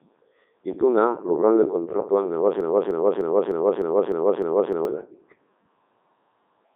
Ituna Lurralde Kontratuan negoziatu zituelarik.